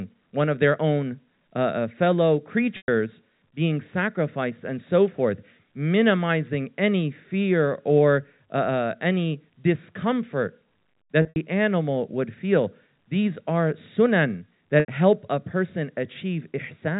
one of their own uh, uh fellow creatures being sacrificed and so forth minimizing any fear or uh, uh any discomfort that the animal would feel. These are sunan that help a person achieve ihsan.